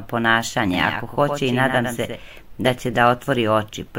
ponašanje. Ako hoće i nadam se da će da otvori oči,